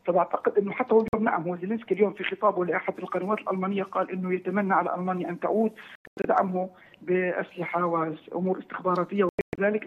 فبعتقد انه حتى هو اليوم نعم هو زيلينسكي اليوم في خطابه لاحد القنوات الالمانيه قال انه يتمنى على المانيا ان تعود وتدعمه باسلحه وامور استخباراتيه وغير ذلك